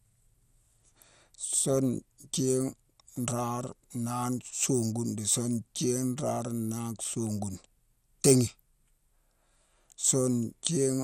Sune, nthiigh, nraare, naane, songune, di sune thiigh, nraare, naane, songune, tééghi. Sune, nthiigh,